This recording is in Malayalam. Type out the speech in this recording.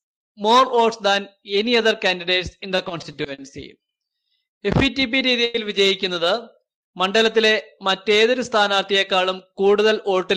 more votes than any other candidates in the constituency. F E T P രീതിയിൽ വിജയിക്കുന്നത് മണ്ഡലത്തിലെ മറ്റേതൊരു സ്ഥാനാർത്ഥിയേക്കാളും കൂടുതൽ വോട്ട്